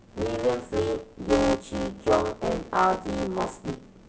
William Flint Yeo Chee Kiong and Aidli Mosbit